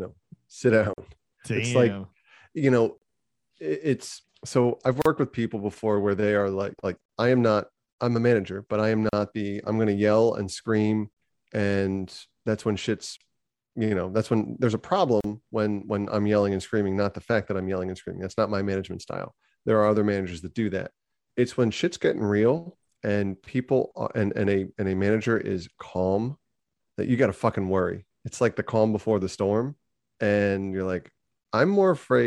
no sit down Damn. it's like you know, it's so I've worked with people before where they are like, like I am not, I'm a manager, but I am not the, I'm going to yell and scream. And that's when shit's, you know, that's when there's a problem when, when I'm yelling and screaming, not the fact that I'm yelling and screaming. That's not my management style. There are other managers that do that. It's when shit's getting real and people are, and, and a, and a manager is calm that you got to fucking worry. It's like the calm before the storm. And you're like, I'm more afraid